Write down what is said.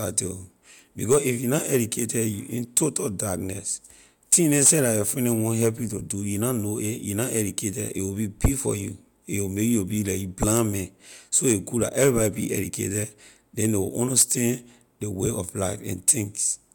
because if you na educated you in total darkness things neh seh la your friend neh want help you to do you na know a you na educated a will be big for you a make you you will be like you blind man so a good that everybody be educated then ley will understand ley way of life and things.